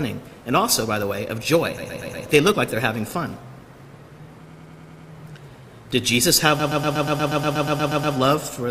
winning. And also, by the way, of joy. They look like they're having fun. Did Jesus have love for